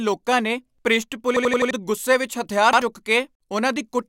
ਲੋਕਾਂ ਨੇ ਭ੍ਰਿਸ਼ਟ ਪੁਲਿਸ ਵਿਰੁੱਧ ਗੁੱਸੇ ਵਿੱਚ ਹਥਿਆਰ ਚੁੱਕ ਕੇ ਉਨ੍ਹਾਂ ਦੀ